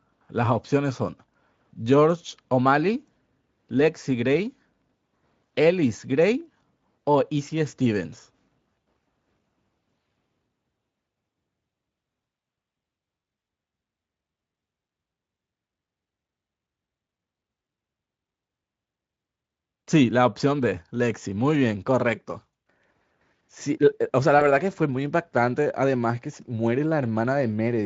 Las opciones son George O'Malley, Lexi Gray, Ellis Gray o Izzy Stevens. Sí, la opción B, Lexi. Muy bien, correcto. Sí, l- eh, o sea, la verdad que fue muy impactante. Además que se- muere la hermana de Meredith,